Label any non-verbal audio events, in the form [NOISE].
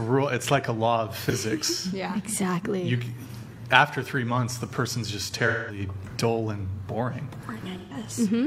rule. It's like a law of physics. [LAUGHS] yeah, exactly. You, after three months, the person's just terribly dull and boring. Boring, I guess. Mm -hmm.